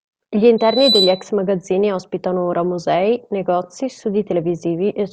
Gli interni degli ex-magazzini ospitano ora musei, negozi, studi televisivi,